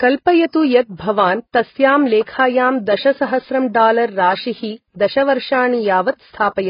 कल्पयतु यत् भवान् तस्यां लेखायां दशसहस्रं डॉलर् राशिः दश वर्षाणि यावत् स्थापयति।